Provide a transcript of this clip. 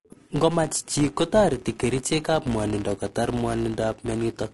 Ngo mach chi, kotareti kerichekap mwanindo kotar mwanindoap mianotok